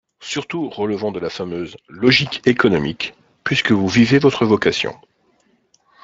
surtout relevant de la fameuse 'logique économique' : puisque vous vivez votre vocation